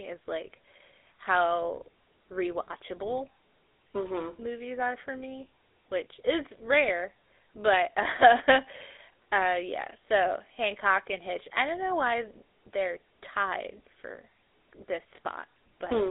is like how rewatchable mm-hmm. movies are for me, which is rare, but. Uh, uh yeah, so Hancock and Hitch. I don't know why they're tied for this spot but hmm.